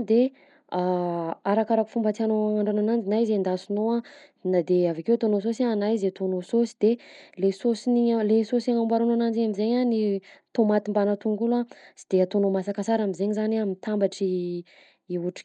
de arakaraka fomba tianao agnandrana ananjy na izy endasinao a na- de avy akeo ataonao saosy a na izy ataonao saosy de le saosiny igny a- le saosy agnamboaranao ananjy i am'zainy a ny tômaty mbanà tongolo a, sy de ataonao masaka sara am'zainy zany a mitambatry i